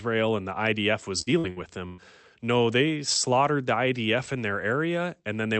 Israel and the IDF was dealing with them. No, they slaughtered the IDF in their area, and then they